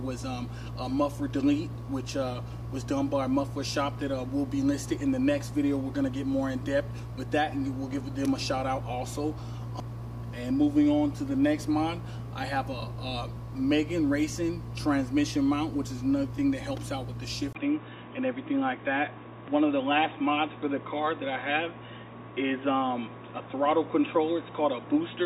was um, a uh, muffler delete which uh, was done by a muffler shop that uh, will be listed in the next video we're gonna get more in depth with that and we'll give them a shout out also um, and moving on to the next mod I have a, a Megan Racing transmission mount which is another thing that helps out with the shifting and everything like that one of the last mods for the car that I have is um, a throttle controller. It's called a booster,